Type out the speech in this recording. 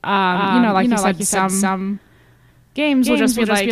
um, you know, like you said, some games will just be